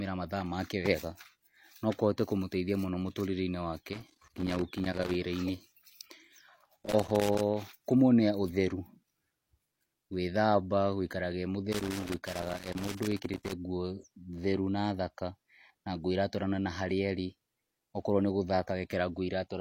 mathaa make wega nokũhote kũmũteithia mũno mũtũrĩre wake nginya gũkinyaga wĩra-inĩ. Oho kũmwonia ũtherũ, gwĩthamba, gũikara e mũtherũ, gũikaraga e mũndũ ũikĩrĩte ngũo therũ na thaka na ngũo iatwarana na harĩa arĩ. Okorwo nĩ gũthaka agekĩra ngũo iratwarana